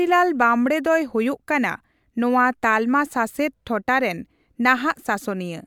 ᱵᱟᱸᱵᱽᱲᱮ ᱫᱚᱭ ᱦᱳᱭᱳᱜ ᱠᱟᱱᱟ ᱱᱚᱣᱟ ᱛᱟᱞᱢᱟ ᱥᱟᱥᱮᱛ ᱴᱚᱴᱷᱟ ᱨᱮᱱ ᱱᱟᱦᱟᱜ ᱥᱟᱥᱚᱱᱤᱭᱟᱹ ᱾